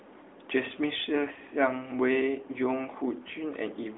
Jasmine Ser Xiang Wei and